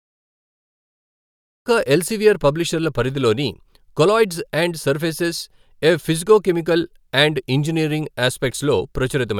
ఇటీవలే ప్రముఖ ఎల్సెవియర్ పబ్లిషర్ల పరిధిలోని colloids and surfaces A physicochemical and engineering అస్పెక్ట్స్లో ప్రచురితమైంది.